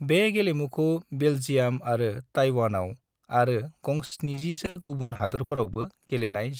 बे गेलेमुखौ बेल्जियाम आरो ताइवानाव आरो गं-70 सो गुबुन हादोरफोरावबो गेलेनाय